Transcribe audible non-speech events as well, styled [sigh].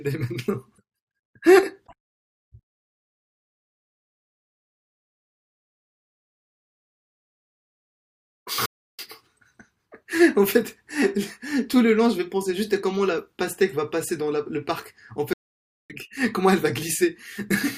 dès maintenant. En fait, [laughs] tout le long, je vais penser juste à comment la pastèque va passer dans la- le parc. En fait, la- [laughs] comment elle va glisser.